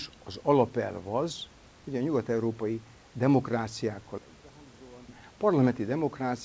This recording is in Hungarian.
az alapelv az, ugye a nyugat-európai demokráciákkal egybehangzóan, parlamenti demokráciában